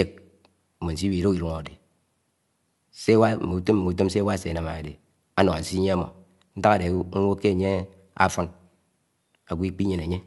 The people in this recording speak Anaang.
mbọn se íwí-dúk llùng ade. Mme ùtọm, mme utom se ewá áse ánám adédé anọ nsiyie mmọ. Nták adede mmọhò ke, áye áfọn ágwọ lkpiyéné ayé